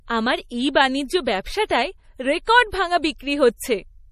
আমার ই বাণিজ্য ব্যবসাটায় রেকর্ড ভাঙা বিক্রি হচ্ছে।